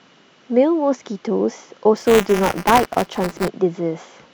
male mosquitoes also do not bite or transmit disease